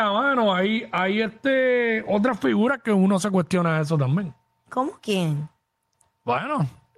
mano. Hay, hay este, otras figuras que uno se cuestiona eso también. ¿Cómo quién? Bueno,